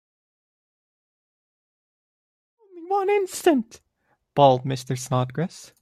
‘Keep yourself up for an instant — for only one instant!’ bawled Mr. Snodgrass.